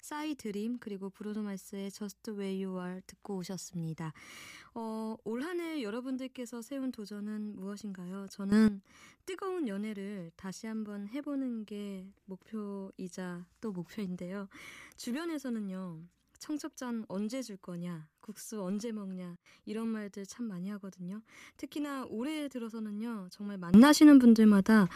싸이 드림 그리고 브루노 마스의 Just Where You Are 듣고 오셨습니다. 어, 올 한 해 여러분들께서 세운 도전은 무엇인가요? 저는 뜨거운 연애를 다시 한번 해보는 게 목표이자 또 목표인데요. 주변에서는요. 청첩장 언제 줄 거냐, 국수 언제 먹냐, 이런 말들 참 많이 하거든요. 특히나 올해 들어서는요, 정말 만나시는 분들마다